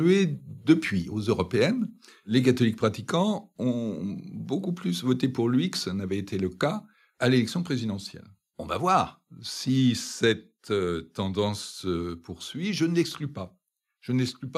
évolué depuis aux européennes. Les catholiques pratiquants ont beaucoup plus voté pour lui que ce n'avait été le cas à l'élection présidentielle on va voir si cette euh, tendance se poursuit. Je n'exclus pas. Je n'exclus